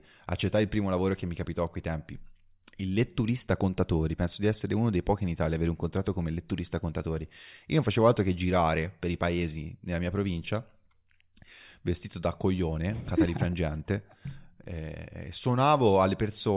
accettai il primo lavoro che mi capitò a quei tempi. Il letturista contatori, penso di essere uno dei pochi in Italia ad avere un contratto come letturista contatori. Io non facevo altro che girare per i paesi nella mia provincia, vestito da coglione, catarifrangente, eh, suonavo alle persone,